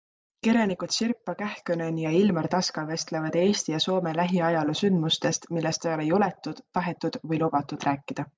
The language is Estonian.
Kirjanikud Sirpa Kähkönen ja Ilmar Taska vestlevad Eesti ja Soome lähiajaloo sündmustest, millest ei ole juletud, tahetud või lubatud rääkida.